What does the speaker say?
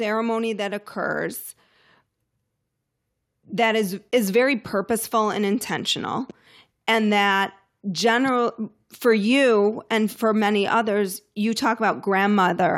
ceremony that occurs that is is very purposeful and intentional and that general for you and for many others you talk about grandmother